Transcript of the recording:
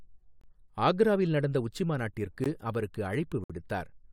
ஆக்ராவில் நடந்த உச்சி மாநாட்டிற்கு அவருக்கு அழைப்பு விடுத்தார்.